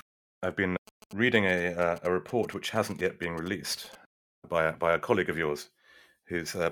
i've been reading a a report which hasn't yet been released by a, by a colleague of yours who's uh,